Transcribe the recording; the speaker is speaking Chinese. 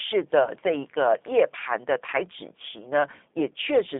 市的这一个夜盘的台指期呢，也确实